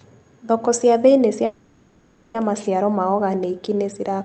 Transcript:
Thoko cia thĩini cia maciaro ma oganĩki nĩcirakũra.